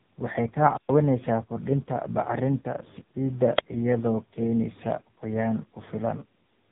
Waxay ka caawisaa kordhinta bacriminta ciidda iyadoo keenaysa qoyaan ku filan.